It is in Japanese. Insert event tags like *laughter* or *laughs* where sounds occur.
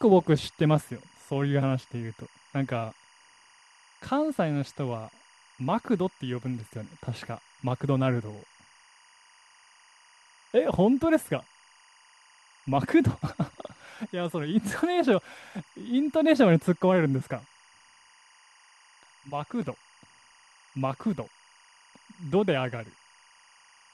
個僕知ってますよ。そういう話で言うと。なんか、関西の人はマクドって呼ぶんですよね。確か。マクドナルドを。え、本当ですかマクド *laughs* いや、それイントネーション、イントネーションまで突っ込まれるんですかマクド、マクド、ドで上がる。